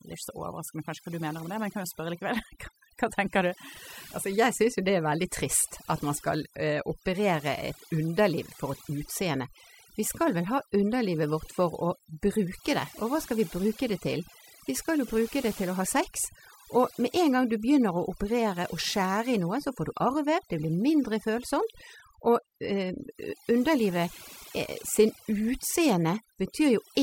Det er ikke så overraskende kanskje hva du mener om det, men jeg kan jo spørre likevel. Hva tenker du? Altså, jeg syns jo det er veldig trist at man skal uh, operere et underliv for et utseende. Vi skal vel ha underlivet vårt for å bruke det, og hva skal vi bruke det til? Vi skal jo bruke det til å ha sex, og med en gang du begynner å operere og skjære i noe, så får du arve, det blir mindre følsomt, og eh, underlivet eh, sin utseende betyr jo